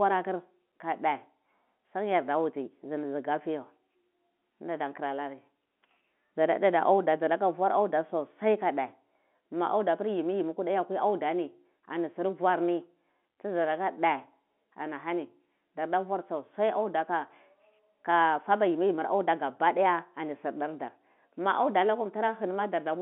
akir ka dhe san yarda huti gafiya ndanda nkira alar dzada dde auda dzada luka vwar. audu sosai kadhe ma auda pir ma yimi yumi ani sur vworni tu dzua luka dhe anahani darda vwar sosai auda ka fada yimmir yimmir auda ri gabadoye ani sirbanga ma auda lakum tara hi nima darda